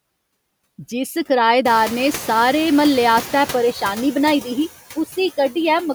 जिस कराएदार ने सारे म्हल्ले आस्तै परेशानी बनाई दी ही, उस्सी कड्ढियै